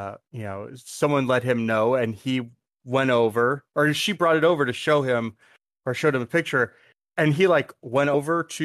you know, someone let him know, and he went over, or she brought it over to show him, or showed him a picture, and he like went over